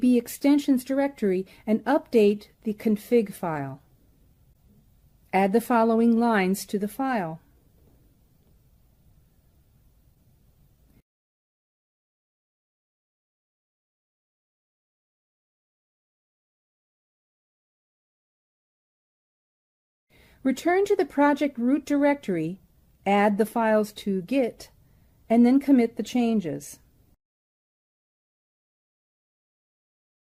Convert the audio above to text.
extensions directory and update the config file. Add the following lines to the file. Return to the project root directory, add the files to git, and then commit the changes.